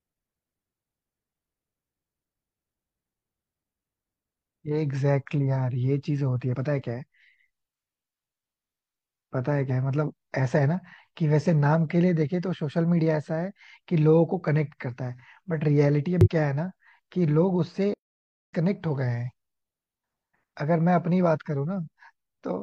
ये exactly exactly यार ये चीज होती है पता है क्या है पता है क्या है मतलब ऐसा है ना कि वैसे नाम के लिए देखे तो सोशल मीडिया ऐसा है कि लोगों को कनेक्ट करता है बट रियलिटी अभी क्या है ना कि लोग उससे डिस्कनेक्ट हो गए हैं अगर मैं अपनी बात करूँ ना तो